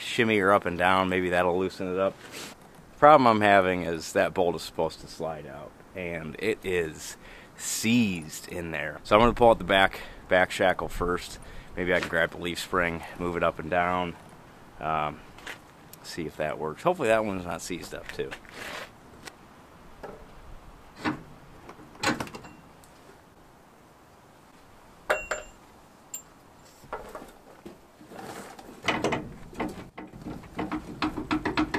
shimmy her up and down. Maybe that'll loosen it up. Problem I'm having is that bolt is supposed to slide out. And it is seized in there. So I'm going to pull out the back, back shackle first. Maybe I can grab the leaf spring, move it up and down. Um, see if that works. Hopefully that one's not seized up too.